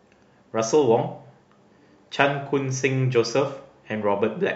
Russel Wong Chan Khun Sing Joseph and Robert